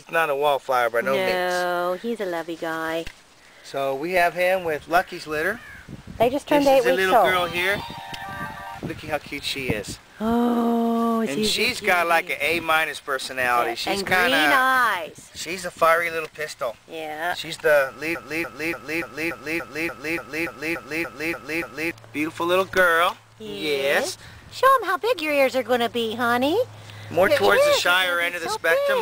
not a wallflower by no, no means. No, he's a lovey guy. So we have him with Lucky's litter. They just turned eight weeks old. This is a little girl here. Look at how cute she is. Oh, and she's got like an A minus personality. Yeah. She's kind of eyes. She's a fiery little pistol. Yeah. She's the leader beautiful little girl. yes. yes. Show them how big your ears are going to be, honey. More it towards is. the shyer end of the so spectrum